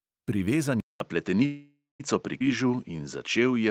Privezan je na pletenico pri križu in začel je mahedrati.